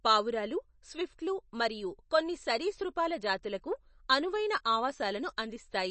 పావురాలు, స్విఫ్ట్లు మరియు కొన్ని సరీసృపాల జాతులకు అనువైన ఆవాసాలను అందిస్తాయి.